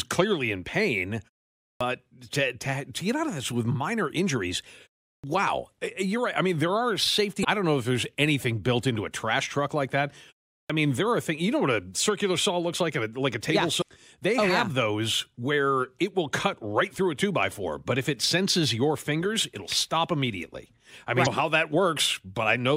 clearly in pain, but to, to, to get out of this with minor injuries Wow. You're right. I mean, there are safety I don't know if there's anything built into a trash truck like that, I mean, there are things. You know what a circular saw looks like, like a table yeah. saw? They oh, have yeah. those where it will cut right through a two by four, but if it senses your fingers, it'll stop immediately. I mean, know how that works, but I know